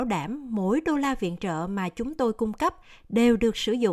đảm mỗi đô la viện trợ mà chúng tôi cung cấp đều được sử dụng